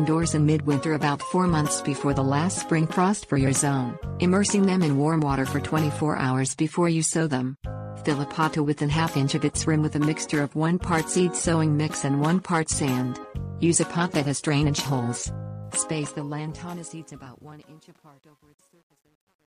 indoors in midwinter about 4 months before the last spring frost for your zone, immersing them in warm water for 24 hours before you sow them. Fill a pot to within half inch of its rim with a mixture of 1 part seed sowing mix and 1 part sand. Use a pot that has drainage holes. Space the lantana seeds about 1 inch apart over its surface and cover